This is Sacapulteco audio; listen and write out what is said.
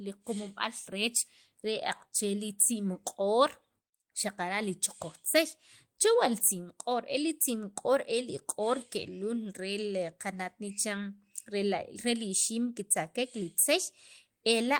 li qumub'aal reech, re aqache' li tz'im q'or xaqara' li choqojtzey chewa' li tzi'm q'or eli q'or ke'luul qana't ne chiran re li ixiim kitzakek li tzeey ela'